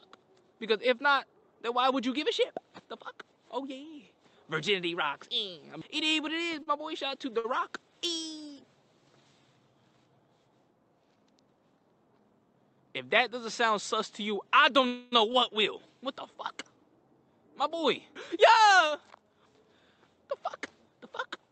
Because if not, then why would you give a shit? The fuck? Oh, yeah virginity rocks. It is what it is, my boy. Shout out to The Rock. If that doesn't sound sus to you, I don't know what will. What the fuck? My boy. Yeah! The fuck? The fuck?